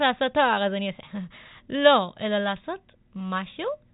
לעשות תואר, אז אני אעשה... לא, אלא לעשות משהו